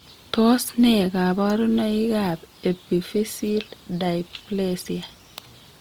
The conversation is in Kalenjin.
Tos nee kabarunaik ab Epiphyseal dysplasia ?